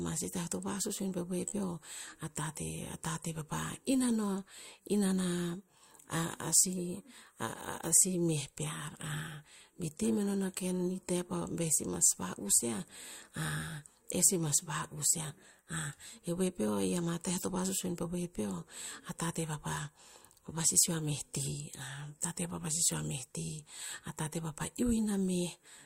ama tah eo to vasus en pe we peo, a tateh- a tateh vapa inan a inan a- a- a sih a- a sih meh pear. be temenom a ken tah pa, be sih mas va'us yia, eh sih mas va'us yia. e we peo, i ama tah eo to vasusuen pe we peo, a tateh vapa vasisio a meh ti. tateh vapa vasisio a meh ti, atateh vapa iuh inah meh,